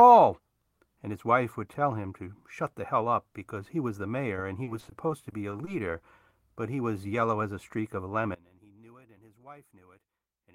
fall! And his wife would tell him to shut the hell up because he was the mayor and he was supposed to be a leader, but he was yellow as a streak of lemon, and he knew it, and his wife knew it, and his